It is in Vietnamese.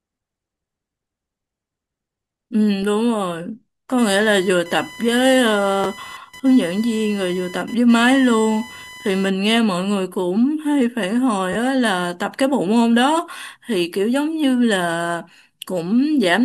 Ừ đúng rồi Có nghĩa là vừa tập với ờ, hướng dẫn viên rồi vừa tập với máy luôn Thì mình nghe mọi người cũng hay phản hồi á là tập cái bộ môn đó Thì kiểu giống như là cũng giảm